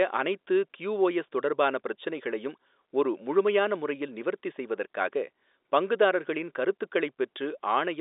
அனைத்து கியூஓஎஸ் தொடர்பான பிரச்சினைகளையும் ஒரு முழுமையான முறையில் நிவர்த்தி செய்வதற்காக, பங்குதாரர்களின் கருத்துக்களைப் பெற்று ஆணையம்